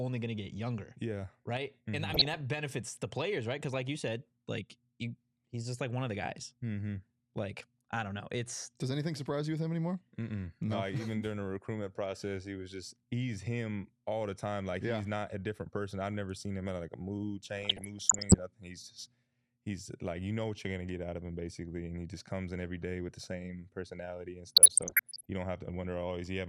only going to get younger. Yeah. Right. Mm-hmm. And I mm-hmm. mean, that benefits the players, right? Because, like you said, like you, he's just like one of the guys. hmm Like, I don't know. It's does anything surprise you with him anymore? Mm-mm. No, like, even during the recruitment process, he was just he's him all the time. Like yeah. he's not a different person. I've never seen him in like a mood change, mood swings. Nothing. He's just he's like you know what you're gonna get out of him basically, and he just comes in every day with the same personality and stuff. So you don't have to wonder, oh, is he having